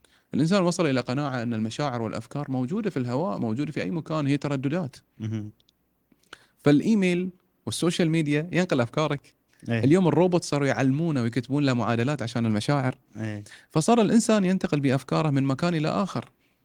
الإنسان وصل إلى قناعة أن المشاعر والأفكار موجودة في الهواء موجودة في أي مكان هي ترددات فالإيميل والسوشيال ميديا ينقل أفكارك أيه. اليوم الروبوت صاروا يعلمونه ويكتبون له معادلات عشان المشاعر أيه. فصار الانسان ينتقل بافكاره من مكان الى اخر